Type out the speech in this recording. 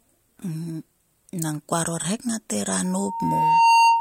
Nang kuaro rhek ngat ngat hera nop mo.